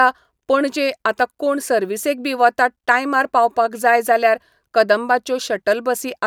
पणजे आता कोण सर्विसेक बी वता टायमार पावपाक जाय जाल्यार कदंबाच्यो शटल बसी